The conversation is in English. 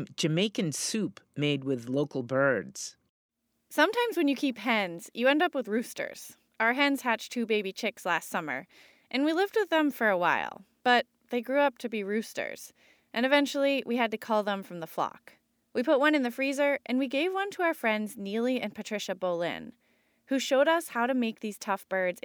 Jamaican soup made with local birds. Sometimes when you keep hens, you end up with roosters. Our hens hatched two baby chicks last summer, and we lived with them for a while, but they grew up to be roosters, and eventually we had to call them from the flock. We put one in the freezer, and we gave one to our friends Neily and Patricia Bolin, who showed us how to make these tough birds